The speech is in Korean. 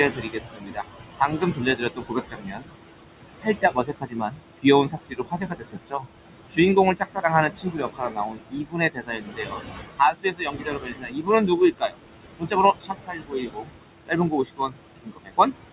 드리겠습니다. 방금 들려드렸던 고백 장면. 살짝 어색하지만 귀여운 사투리로 화제가 됐었죠. 주인공을 짝사랑하는 친구 역할로 나온 이분의 대사였는데요. 가수에서 연기자로 변신한 이분은 누구일까요? 문자번호 샵8910 짧은 거 50원 긴 거 100원